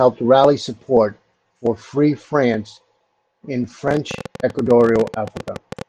helped rally support for Free France in French Equatorial Africa.